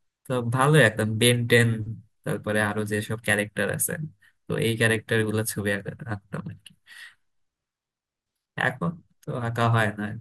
তো ভালো একদম বেন টেন তারপরে আরো যেসব ক্যারেক্টার আছে তো এই ক্যারেক্টার গুলো ছবি আঁকা- আঁকতাম আর কি এখন তো আঁকা হয় না